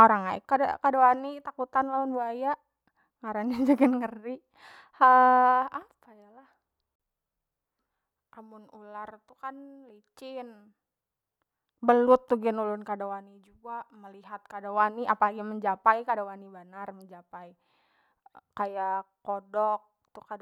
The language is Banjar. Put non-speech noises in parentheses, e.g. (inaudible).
orang ai kada- kada wani takutan lawan buaya ngarannya ja gin ngeri (laughs) (hesitation) apa yo lah amun ular tu kan licin, belut tu gin ulun kada wani jua melihat kada wani apagi menjapai kada wani banar menjapai (hesitation) kaya kodok tu kada